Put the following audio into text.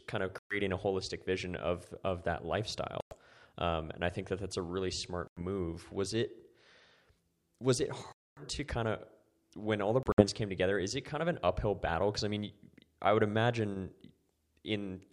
kind of creating a holistic vision of of that lifestyle, um, and I think that that's a really smart move. Was it was it hard to kind of when all the brands came together? Is it kind of an uphill battle? Because I mean, I would imagine in